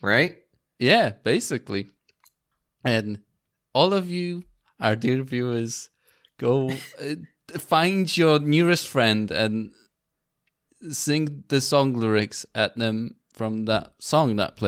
Right? Yeah, basically. And all of you, our dear viewers, go uh, find your nearest friend and sing the song lyrics at them from that song that